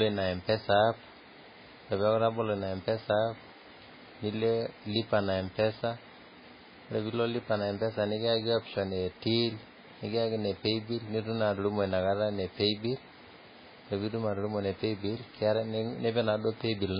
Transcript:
ina mpesa app, ore paaku itabolo ina mpesa app nilo loipa na mpesa ore piilo lipa na mpesa nikieki option e ntill nikeiki ene paybill netii nalimu inakata ene paybill ore piindim atudung'o ene paybill keatai nipik naado paybill